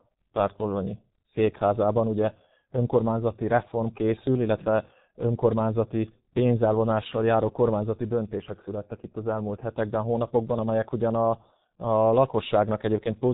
pártpozsonyi székházában, ugye önkormányzati reform készül, illetve önkormányzati pénzelvonással járó kormányzati döntések születtek itt az elmúlt hetekben, hónapokban, amelyek ugyan a, a lakosságnak egyébként